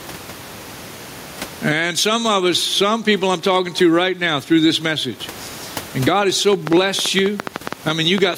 And some of us, some people I'm talking to right now through this message, and God has so blessed you. I mean, you got